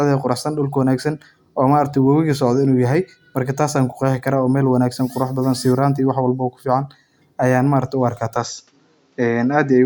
bilacdeeda quracsan, dhulka wanaagsan oo socodo inuu yahay. Marka, taas ayaan ku qeehi karaa oo meel wanagsan, qurux badan, sawiraanta iyo waxwalbo ku ficaan ayaan u arkaa taas. Ee aad ayaay